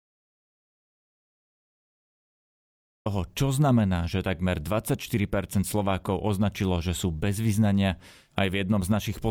sčítania toho, čo znamená, že takmer 24% Slovákov označilo, že sú bez vyznania. Aj v jednom z našich